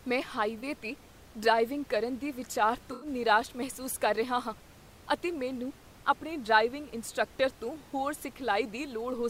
ਮੈਂ ਹਾਈਵੇਅ 'ਤੇ ਡ੍ਰਾਈਵਿੰਗ ਕਰਨ ਦੇ ਵਿਚਾਰ ਤੋਂ ਨਿਰਾਸ਼ ਮਹਿਸੂਸ ਕਰ ਰਿਹਾ ਹਾਂ, ਅਤੇ ਮੈਨੂੰ ਆਪਣੇ ਡਰਾਈਵਿੰਗ ਇੰਸਟ੍ਰਕਟਰ ਤੋਂ ਹੋਰ ਸਿਖਲਾਈ ਦੀ ਲੋੜ ਹੋ